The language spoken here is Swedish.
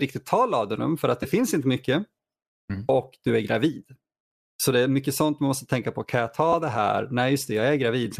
riktigt ta ladenum för att det finns inte mycket mm. och du är gravid. Så det är mycket sånt man måste tänka på. Kan jag ta det här? Nej, just det, jag är gravid så